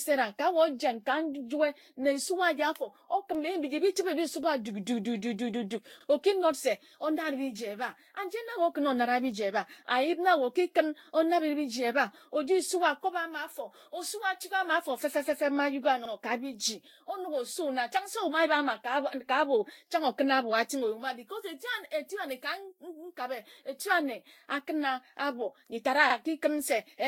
sera ka wae ojen ojen ka njue na esu aji afor ekime biji ebe echiba bi supa ju ju ju ju okinod se nnad niji eba and jen na wae okina onad biji eba ayip na wae okikun onade biji eba oji su akod ama afor osu atuk ama afor feb-feb ma ajuk anor kabiji onk osu ma chang se oyuma ayip ama ka-abor o chang akuna abor ating oyuma because etu a etu anne ka nkabe etu anne akina abor nyitad a akikun se